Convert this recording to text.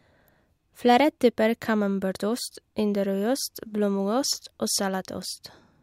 Flere typer camembert-ost, Inderøyost, blåmuggost og salatost.